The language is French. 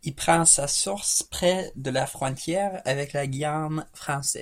Il prend sa source près de la frontière avec la Guyane